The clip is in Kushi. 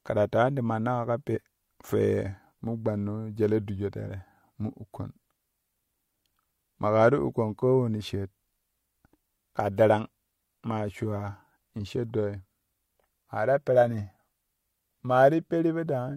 kɛ ta tewani ti mannaƙo ka pee fwe ye me gbannu jele dussho tere mo ukkon maƙa ti ukkon kowane sheet ka darang maa shuwa in she dooi maa ta perani maa ti per po dangi